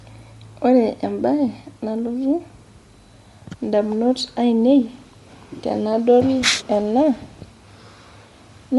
Wore embaye nalotu indamunot aiinei tenadol ena,